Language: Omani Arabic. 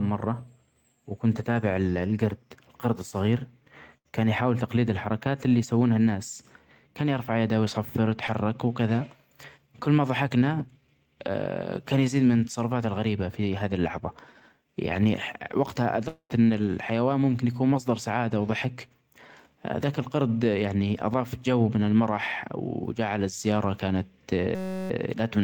مره وكنت أتابع القرد-القرد الصغير كان يحاول تقليد الحركات اللي يسونها الناس كان يرفع يده ويصفر ويتحرك وكذا ،كل ما ظحكنا كان يزيد من تصرفاته الغريبة يعني وقتها أدركت أن الحيوان ممكن يكون مصدر سعادة وضحك. ذاك القرد يعني أظاف جو من المرح و جعل الزياره كانت لاتنسي